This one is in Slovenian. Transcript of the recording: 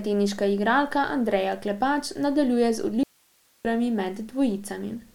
teniška igralka Andreja Klepač nadaljuje z igrami med dvojicami.